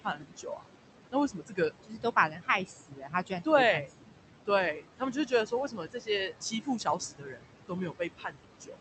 判很久啊。那为什么这个就是都把人害死，他居然只判四年？对他们就是觉得说，为什么这些欺负小史的人都没有被判很久？